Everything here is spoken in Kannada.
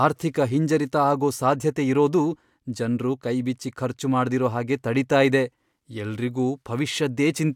ಆರ್ಥಿಕ ಹಿಂಜರಿತ ಆಗೋ ಸಾಧ್ಯತೆ ಇರೋದು ಜನ್ರು ಕೈಬಿಚ್ಚಿ ಖರ್ಚು ಮಾಡ್ದಿರೋ ಹಾಗೆ ತಡೀತಾ ಇದೆ. ಎಲ್ರಿಗೂ ಭವಿಷ್ಯದ್ದೇ ಚಿಂತೆ..